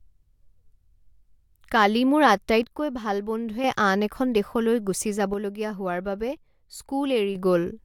কালি মোৰ আটাইতকৈ ভাল বন্ধুৱে আন এখন দেশলৈ গুচি যাবলগীয়া হোৱাৰ বাবে স্কুল এৰি গ'ল।